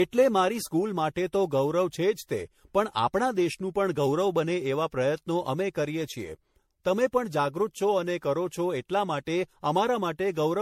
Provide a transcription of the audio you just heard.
એટલે મારી સ્કૂલ માટે તો ગૌરવ છે જ તે પણ આપણા દેશનું પણ ગૌરવ બને એવા પ્રયત્નો અમે કરીએ છીએ તમે પણ જાગૃત છો અને કરો છો એટલા માટે અમારા માટે